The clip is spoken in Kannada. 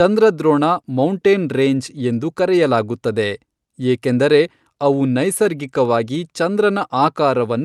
ಚಂದ್ರದ್ರೋಣ ಮೌಂಟೇನ್ ರೇಂಜ್ ಎಂದು ಕರೆಯಲಾಗುತ್ತದೆ, ಏಕೆಂದರೆ ಅವು ನೈಸರ್ಗಿಕವಾಗಿ ಚಂದ್ರನ ಆಕಾರವನ್ನು